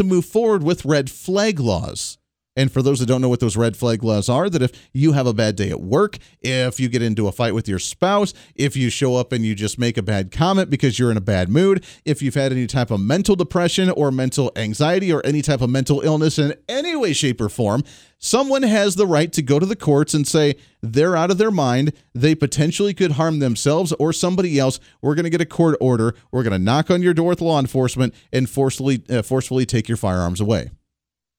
move forward with red flag laws. And for those that don't know what those red flag laws are, that if you have a bad day at work, if you get into a fight with your spouse, if you show up and you just make a bad comment because you're in a bad mood, if you've had any type of mental depression or mental anxiety or any type of mental illness in any way, shape, or form, someone has the right to go to the courts and say they're out of their mind. They potentially could harm themselves or somebody else. We're going to get a court order. We're going to knock on your door with law enforcement and forcefully, uh, forcefully take your firearms away.